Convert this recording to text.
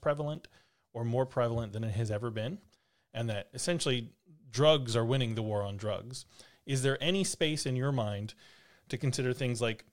prevalent or more prevalent than it has ever been, and that essentially drugs are winning the war on drugs. Is there any space in your mind to consider things like,